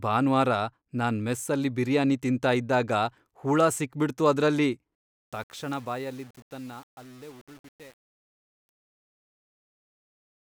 ಭಾನ್ವಾರ ನಾನ್ ಮೆಸ್ಸಲ್ಲಿ ಬಿರಿಯಾನಿ ತಿಂತಾ ಇದ್ದಾಗ ಹುಳ ಸಿಕ್ಬಿಡ್ತು ಅದ್ರಲ್ಲಿ, ತಕ್ಷಣ ಬಾಯಲ್ಲಿದ್ ತುತ್ತನ್ನ ಅಲ್ಲೇ ಉಗುಳ್ಬಿಟ್ಟೆ. ನಾನ್ ಇನ್ಯಾವತ್ತೂ ಆ ಮೆಸ್ಸಲ್ಲಿ ಬಾಸ್ಮತಿ